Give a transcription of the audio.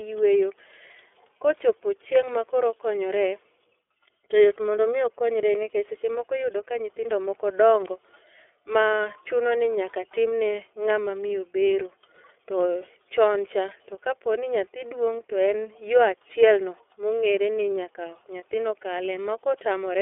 yweyo. Kochopo chieng'ma koro okonyore, to yot mondo omi okonyore. Nikech seche moko iyudo ka nyithindo moko dongo, ma chuno ni nyaka timne ngáma miyo bero. To chon cha to kaponi nyathi duong to en yo achiel no mong'ére ni nyaka nyathino kale, ma ka otamore,